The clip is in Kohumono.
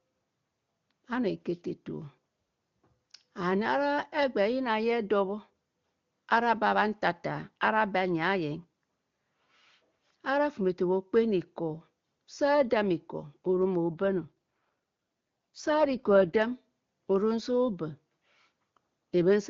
ananv ikor etoto and ana egbe ina edo bho ara bhafume eto bho okpeena ikor sa adam ikor orom oban sara ikor hadaam orom so oban rebhanse